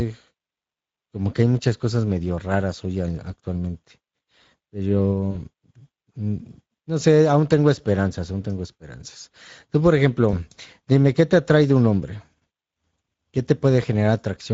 como que hay muchas cosas medio raras hoy al- actualmente. Pero Mm, No sé, aún tengo esperanzas, aún tengo esperanzas. Tú, por ejemplo, dime, ¿qué te atrae de un hombre? ¿Qué te puede generar atracción